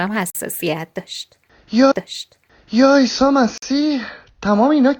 حساسیت داشت یا عیسی مسیح تمام اینا